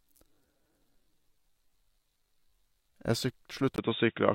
Jeg syk sluttet å sykle aktivt da jeg var sytten.